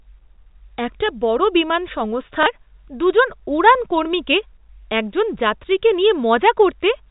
একটা বড় বিমান সংস্থার দু'জন উড়ান কর্মীকে একজন যাত্রীকে নিয়ে মজা করতে